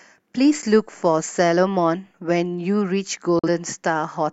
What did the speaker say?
please look for Salomon when you reach Golden Star